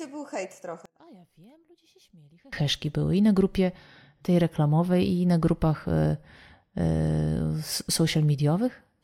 był hejt trochę. A ja wiem, ludzie się śmieli, heheszki były i na grupie tej reklamowej, i na grupach e, e, social mediowych.